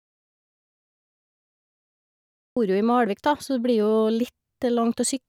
Bor jo i Malvik, da, så det blir jo litt langt å